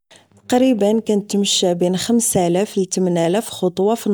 تقريبا كنتمشي بين خمسلاف لتمن الاف خطوة